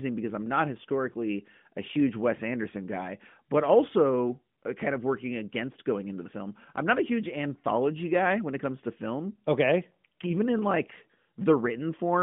because I'm not historically a huge Wes Anderson guy, but also uh, kind of working against going into the film. I'm not a huge anthology guy when it comes to film. Okay. Even in like the written form.